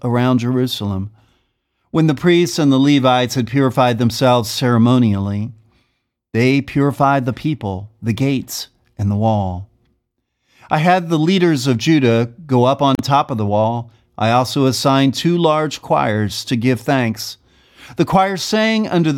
around Jerusalem. When the priests and the Levites had purified themselves ceremonially, they purified the people, the gates, and the wall. I had the leaders of Judah go up on top of the wall I also assigned two large choirs to give thanks. The choir sang under